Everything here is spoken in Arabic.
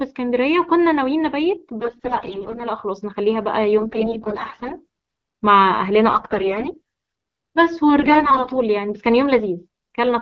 في اسكندريه وكنا ناويين نبيت بس لا يعني قلنا لا خلاص نخليها بقى يوم تاني يكون احسن مع اهلنا اكتر يعني بس ورجعنا على طول يعني بس كان يوم لذيذ كلنا